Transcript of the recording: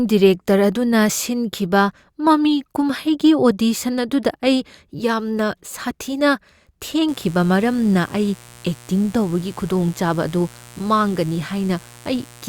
director ꯑꯗꯨꯅ ꯁꯤꯟꯈꯤꯕ ꯃꯃꯤ ꯀꯨꯝꯍꯩꯒꯤ ꯑꯣꯗꯤꯁꯟ ꯑꯗꯨꯗ ꯑꯩ ꯌꯥꯝꯅ ꯁꯥꯊꯤꯅ ꯊꯦꯡꯈꯤꯕ ꯃꯔꯝꯅ ꯑꯩ ꯑꯦꯛꯇꯤꯡ ꯇꯧꯕꯒꯤ ꯈꯨꯗꯣꯡꯆꯥꯕ ꯑꯗꯨ ꯃꯥꯡꯒꯅꯤ ꯍꯥꯏꯅ ꯑꯩ